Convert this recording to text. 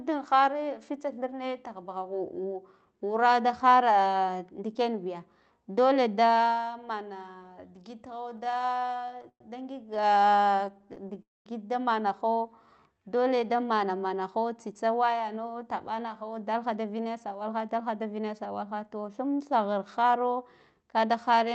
udelikhare fitsa thirne tagh bakho wure da khara ndiken biya doleda mana digita da de ngila digit damana kho dole da man manakho tsitsa wayano dabanakho dalkha da vine swalkha dalkhe da vine sawalkha to thum thagherkharo gat kada kharin